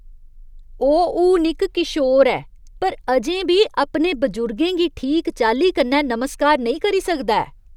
ओह् हून इक किशोर ऐ पर अजें बी अपने बजुर्गें गी ठीक चाल्ली कन्नै नमस्कार नेईं करी सकदा ऐ।